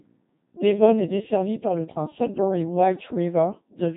Devon est desservie par le train Sudbury-White River de